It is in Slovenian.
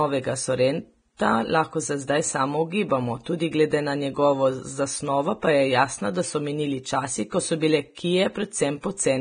novega sorenta lahko za zdaj samo ugibamo, tudi glede na njegovo zasnovo pa je jasno, da so minili časi, ko so bile kie predvsem poceni.